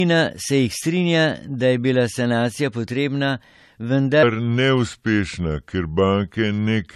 se jih strinja, da je bila sanacija potrebna, vendar neuspešna, ker banke ne